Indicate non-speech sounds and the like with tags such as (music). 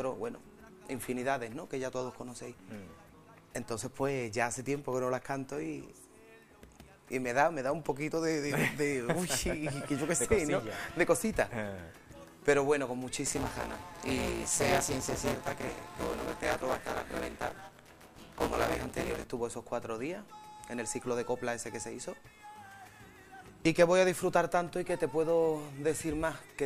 bueno, infinidades, ¿no? Que ya todos conocéis. Mm. Entonces pues ya hace tiempo que no las canto y, y me da, me da un poquito de, de, (laughs) uy, que yo qué sé, ¿no? De cosita. Eh. Pero bueno, con muchísimas ganas. Y sea ciencia cierta que, que bueno, que el teatro va a estar a reventar. Como la vez anterior estuvo esos cuatro días, en el ciclo de copla ese que se hizo. Y que voy a disfrutar tanto y que te puedo decir más que